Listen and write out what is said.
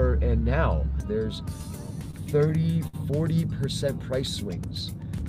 and now. There's 30, 40% price swings.